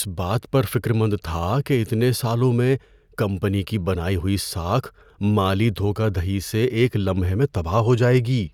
بات پر فکرمند تھا کہ اتنے سالوں میں کمپنی کی بنائی ہوئی ساکھ مالی دھوکہ دہی سے ایک لمحے میں تباہ ہو جائے گی۔